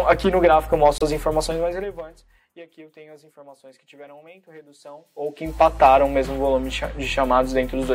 aqui no gráfico eu mostro as informações mais relevantes e aqui eu tenho as informações que tiveram aumento, redução ou que empataram o mesmo volume de chamados dentro dos